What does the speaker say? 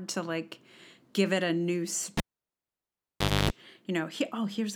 to like give it a new spin, you know, he, oh, here's